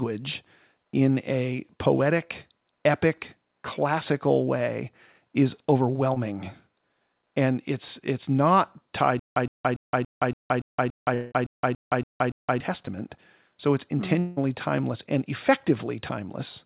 language in a poetic, epic, classical way is overwhelming. And it's it's not tied Testament. So it's mm-hmm. intentionally timeless and effectively timeless.